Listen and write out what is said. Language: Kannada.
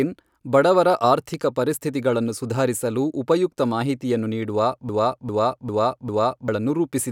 ಬಡವರ ಆರ್ಥಿಕ ಪರಿಸ್ಥಿತಿಗಳನ್ನು ಸುಧಾರಿಸಲು ಉಪಯುಕ್ತ ಮಾಹಿತಿಯನ್ನು ನೀಡುವ ವಿಧಾನಗಳನ್ನು ರೂಪಿಸಿದರು.